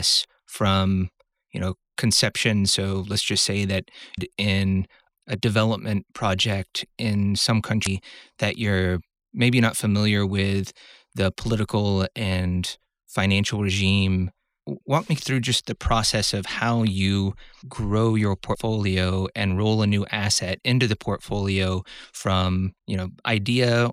from you know conception. So let's just say that in a development project in some country that you're maybe not familiar with the political and financial regime walk me through just the process of how you grow your portfolio and roll a new asset into the portfolio from you know idea